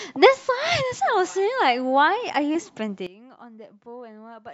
that's why that's why I was saying like why are you spending on that bow and what but